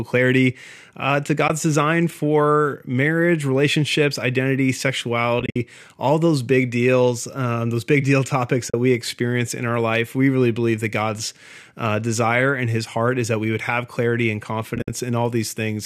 clarity uh, to God's design for marriage, relationships, identity, sexuality, all those big deals, um, those big deal topics that we experience in our life. We really believe that God's uh, desire in his heart is that we would have clarity and confidence in all these things